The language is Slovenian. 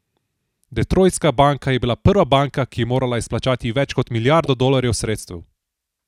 Detroitska banka je bila prva banka, ki je morala izplačati več kot milijardo dolarjev sredstev.